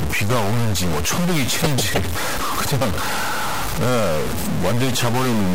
비가 오는지 뭐 천둥이 치는지 그냥 예, 완전히 자버렸는데